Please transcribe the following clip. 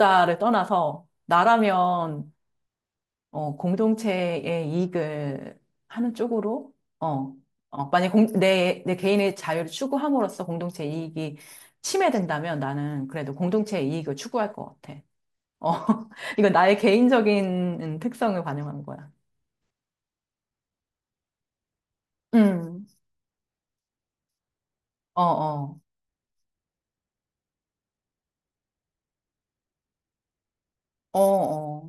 그르다를 떠나서 나라면 어, 공동체의 이익을 하는 쪽으로, 어, 어, 만약 공, 내, 내 개인의 자유를 추구함으로써 공동체 이익이 침해된다면 나는 그래도 공동체의 이익을 추구할 것 같아. 어, 이거 나의 개인적인 특성을 반영한 거야. 음, 어, 어, 어, 어,